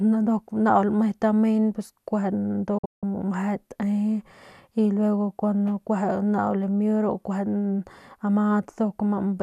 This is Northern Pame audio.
nau lme tamin pus kueje ndu mje te y luego kuando kueje nau limie ama